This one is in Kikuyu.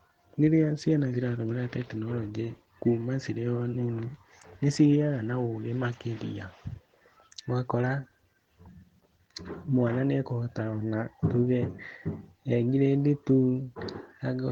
Rĩrĩa ciana ciratumĩra tekinoronjĩ kuuma cirĩ o nini, nĩ cigĩaga na ũgĩ makĩria. Ũgakora mwana nĩ ekũhota ona nĩ tuge e ngirĩndi two nĩ ekuhota